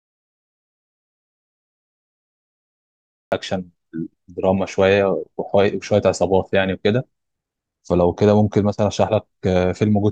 الاكشن الدراما شوية وحوي- وشوية عصابات يعني وكده فلو كده ممكن مثلا اشرح لك آه، فيلم جود